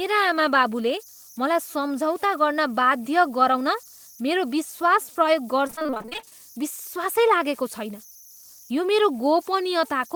मेरा आमाबाबुले मलाई सम्झौता गर्न बाध्य गराउन मेरो विश्वास प्रयोग गर्छन् भन्ने विश्वासै लागेको छैन। यो मेरो गोपनीयताको